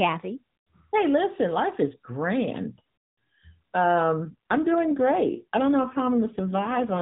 Kathy? Hey, listen, life is grand. Um, I'm doing great. I don't know if I'm going to survive on